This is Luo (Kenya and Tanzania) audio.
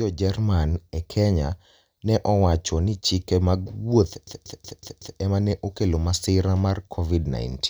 Jo-Jerman e Kenya ne owacho ni chike mag wuoth ema ne okelo masira mar Covid-19.